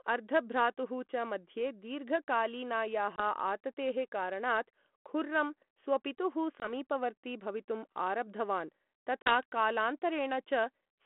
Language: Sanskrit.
अर्धभ्रातुः च मध्ये दीर्घकालीनायाः आततेः कारणात्, खुर्रं स्वपितुः समीपवर्ती भवितुम् आरब्धवान्, तथा कालान्तरेण च